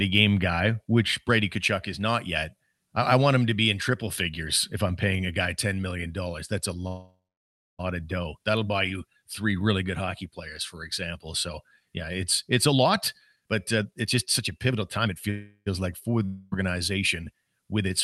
a game guy, which Brady Tkachuk is not yet. I, I want him to be in triple figures if I'm paying a guy $10 million. That's a lot of dough. That'll buy you three really good hockey players, for example. So, yeah, it's it's a lot, but uh, it's just such a pivotal time, it feels like, for organization with its